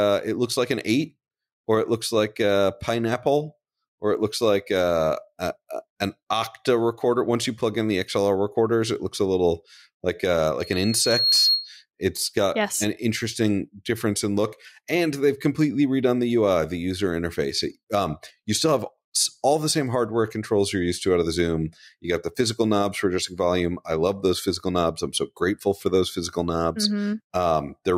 uh, it looks like an eight, or it looks like a pineapple, or it looks like a, a, an octa recorder. Once you plug in the XLR recorders, it looks a little like a, uh, like an insect. It's got yes. an interesting difference in look, and they've completely redone the UI, the user interface. It, um, you still have all the same hardware controls you're used to out of the Zoom. You got the physical knobs for adjusting volume. I love those physical knobs. I'm so grateful for those physical knobs. Mm-hmm. Um, they're